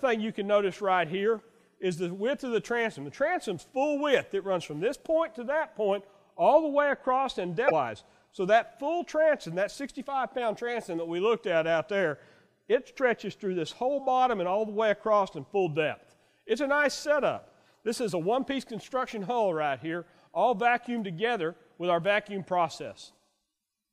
thing you can notice right here is the width of the transom. The transom's full width. It runs from this point to that point all the way across and depth-wise. So that full transom, that 65 pound transom that we looked at out there, it stretches through this whole bottom and all the way across in full depth. It's a nice setup. This is a one piece construction hull right here, all vacuumed together with our vacuum process.